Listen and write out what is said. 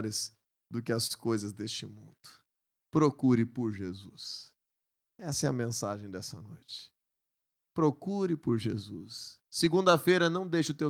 do que as coisas deste mundo. Procure por Jesus. Essa é a mensagem dessa noite. Procure por Jesus. Segunda-feira, não deixe o teu